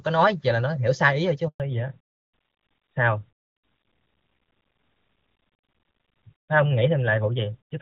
có nói vậy là nó hiểu sai ý rồi chứ không là gì á sao sao không nghĩ thêm lại vụ gì chứ